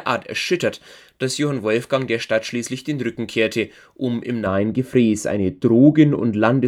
derart erschüttert, dass Johann Wolfgang der Stadt schließlich den Rücken kehrte, um im nahen Gefrees eine Drogen und